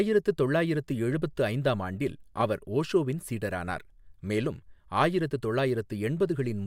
ஆயிரத்து தொள்ளாயிரத்து எழுபத்து ஐந்தாம் ஆண்டில், அவர் ஓஷோவின் சீடரானார், மேலும் ஆயிரத்து தொள்ளாயிரத்து எண்பதுகளின்